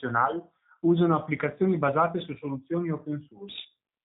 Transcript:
National" usano applicazioni basate su soluzioni open source.